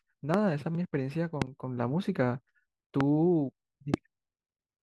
nada, esa es mi experiencia con, con la música. Tú dices